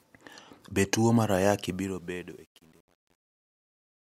Be tuwo mar Ayaki biro bedoe e kinde ma piny ng'ich?